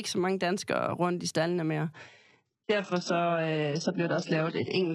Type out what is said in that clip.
ikke så mange danskere rundt i stallene mere. Derfor så, øh, så bliver der også lavet et